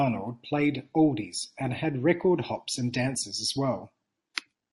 Arnold played "oldies" and had record hops and dances as well.